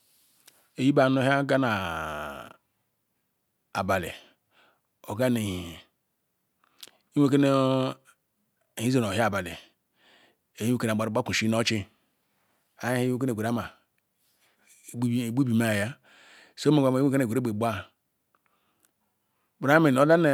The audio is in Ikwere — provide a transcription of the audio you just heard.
eyi bu anoh na ah agah nu abali ogah nu ehihie iwere ike nhi izere ohia abali eyi nweve ike na gbakusu nih ochi ahi nwere ike neh gweru amah igbu bima soh iweh mmsh igweru egbe gbah nbona